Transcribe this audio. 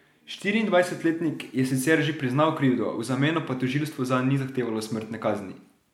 Štiriindvajsetletnik je sicer že priznal krivdo, v zameno pa tožilstvo zanj ni zahtevalo smrtne kazni.